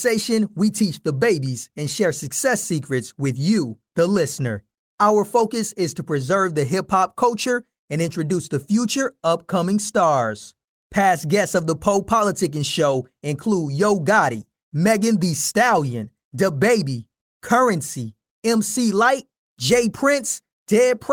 conversation, we teach the babies and share success secrets with you, the listener. Our focus is to preserve the hip hop culture and introduce the future upcoming stars. Past guests of the Poe Politicking Show include Yo Gotti, Megan Thee Stallion, DaBaby, Currency, MC Lyte, Jay Prince, Dead